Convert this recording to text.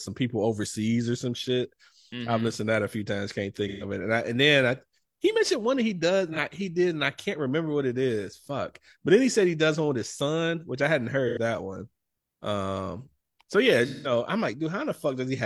some people overseas or some shit. Mm-hmm. I've listened to that a few times, can't think of it. And I, and then I he mentioned one that he does not he did, and I can't remember what it is. Fuck. But then he said he does one with his son, which I hadn't heard that one. Um, so yeah, you know, I'm like, dude, how the fuck does he have